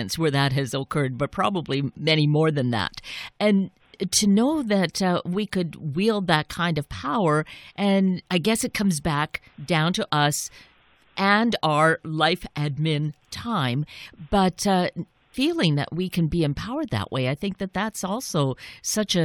where that has occurred, but probably many more than that. And to know that uh, we could wield that kind of power, and I guess it comes back down to us and our life admin time, but. Uh, feeling that we can be empowered that way i think that that's also such a,